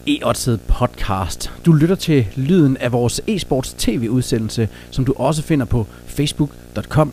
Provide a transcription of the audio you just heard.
e podcast. Du lytter til lyden af vores e-sports tv-udsendelse, som du også finder på facebook.com